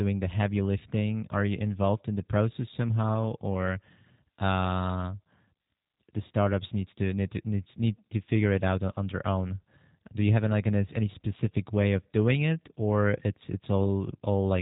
doing the heavy lifting. Are you involved in the process somehow, or uh, the startups needs to need to needs, need to figure it out on their own? Do you have an, like an, any specific way of doing it, or it's it's all all like